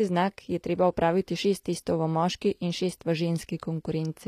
znak je treba opraviti šest testov v moški in šest v ženski konkurenci.